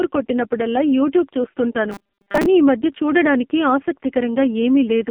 కొట్టినప్పుడల్లా YouTube చూస్తుంటాను. కానీ ఈమధ్య చూడటానికి ఆసక్తికరంగా ఏమీ లేదు.